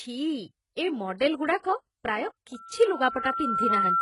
ଛି! ଏ ମଡେଲ୍‌ଗୁଡ଼ାକ ପ୍ରାୟ କିଛି ଲୁଗାପଟା ପିନ୍ଧିନାହାନ୍ତି ।